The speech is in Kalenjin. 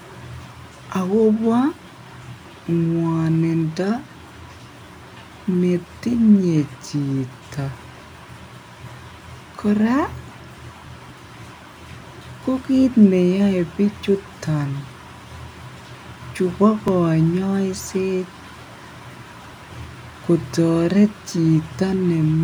akobo nguannindo netinye chito kora ko kit neyae bichuton chubo kanyaiset kotaret chito